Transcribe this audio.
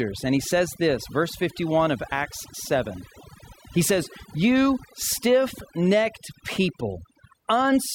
leaders. And he says this, verse 51 of Acts 7. He says, You stiff necked people,